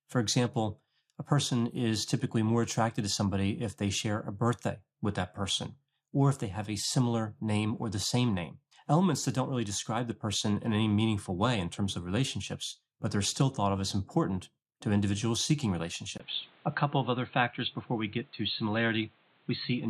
For example, a person is typically more attracted to somebody if they share a birthday with that person or if they have a similar name or the same name. Elements that don't really describe the person in any meaningful way in terms of relationships but they're still thought of as important to individuals seeking relationships. A couple of other factors before we get to similarity. We see